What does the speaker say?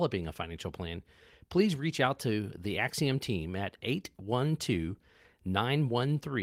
developing a financial plan, please reach out to the Axiom team at 812 913